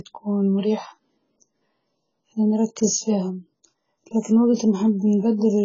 ومرات تسمع أغاني حماسية،